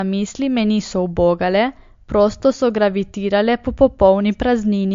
misli me niso ubogale, prosto so gravitirale po popolni praznini.